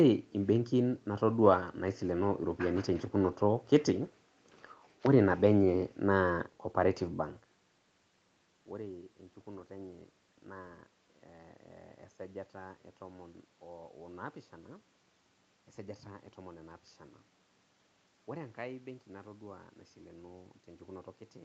Ore ebenkin natodua naisilenoo iropiani tenchukunoto kiti, ore nabo enye naa ccoperative bank ore enchukunoto enye naa esajata ee otomon onapishana esajata etomon enapishana ore enkae benki natodua isilenoo tenchukunoto kiti